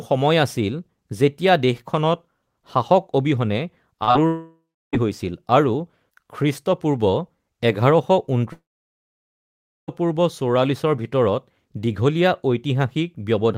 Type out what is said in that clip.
সময় আছিল যেতিয়া দেশখনত শাসক অবিহনে আলোড়নৰ হৈছিল, আৰু খ্ৰীষ্টপূৰ্ব ১১২৯ খ্ৰীষ্টপূৰ্ব ৪৪ৰ ভিতৰত দীঘলীয়া ঐতিহাসিক ব্যৱধান